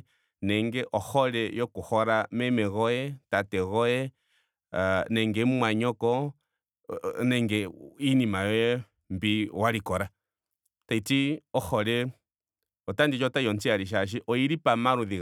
nenge ohole yoku hola meme goye. tate goye nenge mumwanyoko. nenge iinima yoye mbi wa likola. Tashiti ohole otanditi otayiya ontiyali molwaashoka oyili pamaludhi